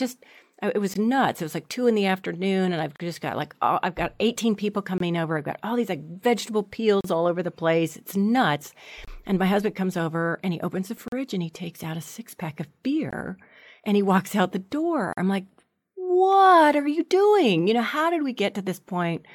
just, it was nuts. It was like two in the afternoon, and I've just got like all, I've got 18 people coming over. I've got all these like vegetable peels all over the place. It's nuts. And my husband comes over and he opens the fridge and he takes out a six pack of beer, and he walks out the door. I'm like, what are you doing? You know, how did we get to this point